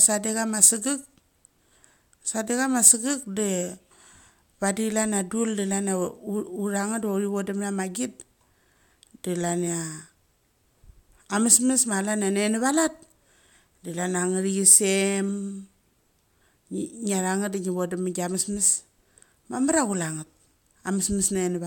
sadecha ma segek de padi klan ia dul de klan ia uthanget de uthi vodum ba ma git de klan ia amesmes ma klania ne va lat de klan ia ngthisem. nigatha eth de ngi vodum manga mesmes. Mamar ia kule nget. A mesmes nena